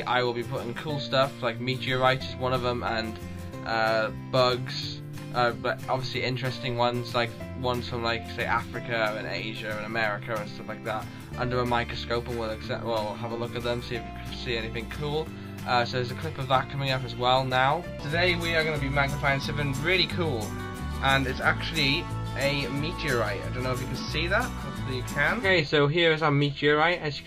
I will be putting cool stuff like meteorites is one of them and uh, bugs uh, but obviously interesting ones like ones from like say Africa and Asia and America and stuff like that under a microscope and we'll, accept, we'll have a look at them see if we can see anything cool. Uh, so there's a clip of that coming up as well now. Today we are going to be magnifying something really cool and it's actually a meteorite. I don't know if you can see that, hopefully you can. Okay so here is our meteorite as you